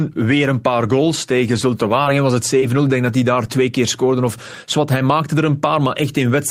weer een paar goals. Tegen Zulte Waringen was het 7-0. Ik denk dat hij daar twee keer scoorde. Of zwart, hij maakte er een paar, maar echt in